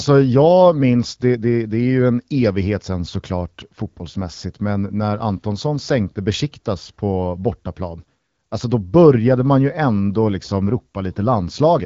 alltså, jag minns, det, det, det, är ju en evighet sen såklart fotbollsmässigt, men när Antonsson sänkte besiktas på bortaplan, alltså då började man ju ändå liksom ropa lite landslaget